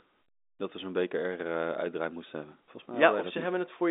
dat we zo'n BKR uh, eh, uitdraai moesten hebben. Volgens mij ja, of ze hebben het voor je